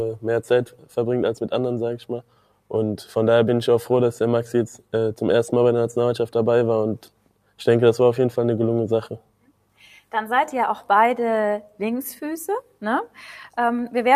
äh, mehr Zeit verbringt als mit anderen, sage ich mal. Und von daher bin ich auch froh, dass der Max jetzt äh, zum ersten Mal bei der Nationalmannschaft dabei war. Und ich denke, das war auf jeden Fall eine gelungene Sache. Dann seid ihr auch beide Linksfüße. Ne? Ähm, wir werden